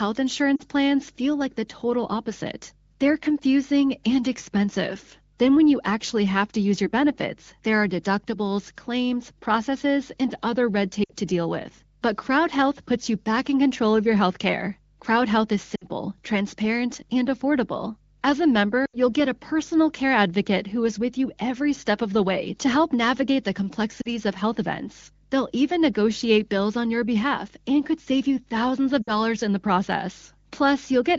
health insurance plans feel like the total opposite. They're confusing and expensive. Then, when you actually have to use your benefits, there are deductibles, claims, processes, and other red tape to deal with. But Crowd Health puts you back in control of your healthcare. Crowd Health is simple, transparent, and affordable. As a member, you'll get a personal care advocate who is with you every step of the way to help navigate the complexities of health events. They'll even negotiate bills on your behalf and could save you thousands of dollars in the process. Plus, you'll get